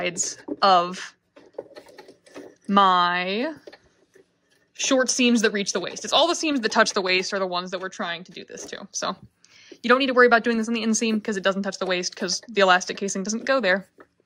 sides of my short seams that reach the waist. It's all the seams that touch the waist are the ones that we're trying to do this to. So you don't need to worry about doing this on the inseam because it doesn't touch the waist because the elastic casing doesn't go there.